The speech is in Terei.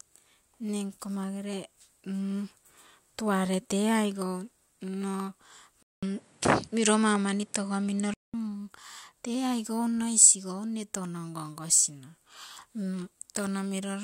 Mne nkomma gere tuare tee aigou miro mau mani togo minoro tee aigou nno isigou mne touno ngo ngosino, touno miroro